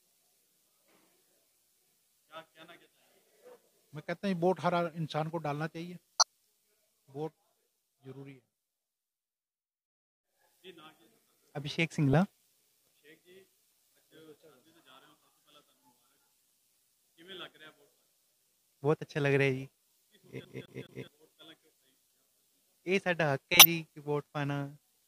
क्या कहना क्या चाहिए मैं कहता हूँ वोट हर इंसान को डालना चाहिए वोट जरूरी है अभिषेक सिंगला बहुत अच्छा लग रहा है जी ਇਹ ਸਾਡਾ ਹੱਕ ਹੈ ਜੀ ਕਿ ਵੋਟ ਪਾਣਾ